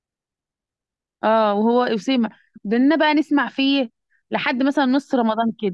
اه وهو اسامه بدنا بقى نسمع فيه لحد مثلا نص رمضان كده